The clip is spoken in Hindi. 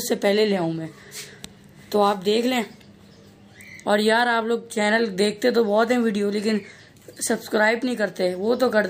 उससे पहले ले आऊँ मैं तो आप देख लें और यार आप लोग चैनल देखते तो बहुत हैं वीडियो लेकिन सब्सक्राइब नहीं करते वो तो कर